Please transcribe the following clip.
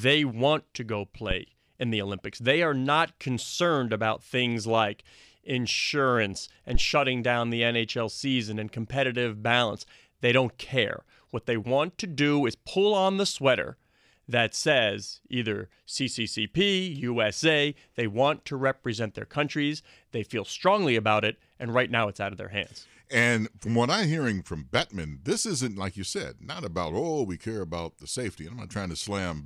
They want to go play in the Olympics. They are not concerned about things like insurance and shutting down the NHL season and competitive balance. They don't care. What they want to do is pull on the sweater that says either CCCP, USA, they want to represent their countries. They feel strongly about it, and right now it's out of their hands. And from what I'm hearing from Bettman, this isn't, like you said, not about, oh, we care about the safety. And I'm not trying to slam